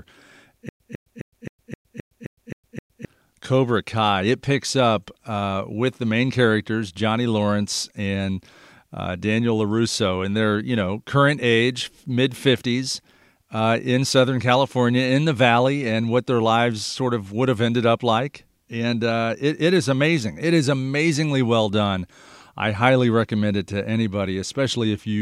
Cobra Kai. It picks up uh, with the main characters, Johnny Lawrence and uh, Daniel LaRusso, in their, you know, current age, mid 50s, uh, in Southern California, in the Valley, and what their lives sort of would have ended up like. And uh, it, it is amazing. It is amazingly well done. I highly recommend it to anybody, especially if